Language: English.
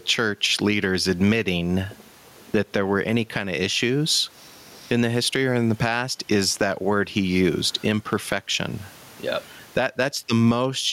church leaders admitting that there were any kind of issues in the history or in the past is that word he used, imperfection. Yeah. That that's the most